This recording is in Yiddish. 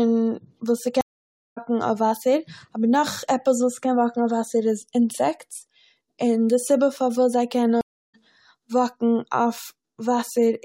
וואס ס'קענען וואקן אויף וואסער, אבער נאך עפעס וואס קען וואקן אויף וואסער איז אינסעיקטס, און די סיבה פארוואס זיי קענען וואקן אויף וואסער